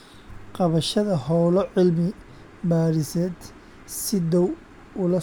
Qabashada hawlo cilmi baadhiseed si dhow ula